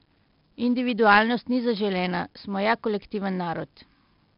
Individualnost ni zaželena, smo ja kolektiven narod!